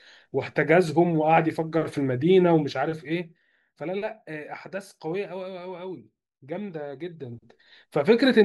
واحتجزهم وقعد يفجر في المدينه ومش عارف ايه فلا لا آه، احداث قويه قوي قوي قوي قوي جامده جدا ففكره